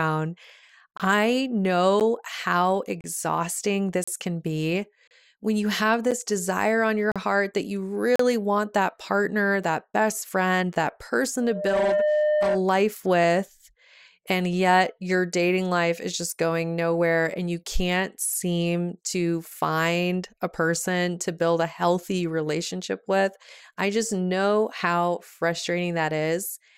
down, I know how exhausting this can be. When you have this desire on your heart that you really want that partner, that best friend, that person to build a life with, and yet your dating life is just going nowhere and you can't seem to find a person to build a healthy relationship with. I just know how frustrating that is.